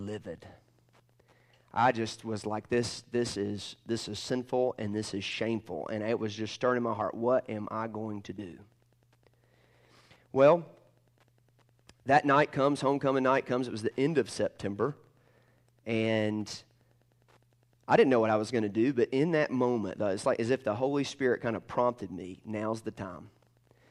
livid. I just was like, this, this, is, this is sinful and this is shameful. And it was just stirring my heart. What am I going to do? Well, that night comes, homecoming night comes. It was the end of September. And I didn't know what I was going to do, but in that moment, it's like as if the Holy Spirit kind of prompted me now's the time.